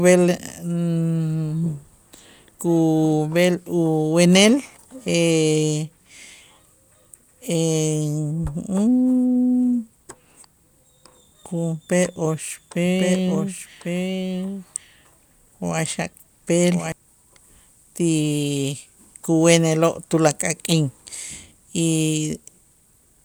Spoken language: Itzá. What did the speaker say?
kub'el kub'el uwenel junp'ee, oxp'eel, waxakp'eel ti kuweneloo' tulakal k'in y